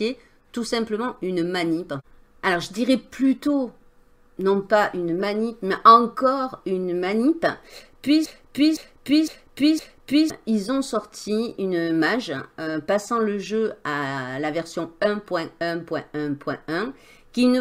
tout simplement une manip. Alors je dirais plutôt non pas une manip, mais encore une manip, puisque ils ont sorti une mage euh, passant le jeu à la version 1.1.1.1 qui ne